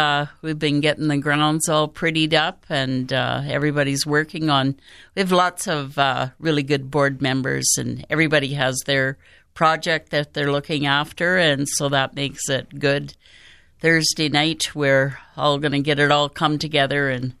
uh, we've been getting the grounds all prettied up and uh, everybody's working on, we have lots of uh, really good board members and everybody has their project that they're looking after. And so that makes it good Thursday night. We're all going to get it all come together and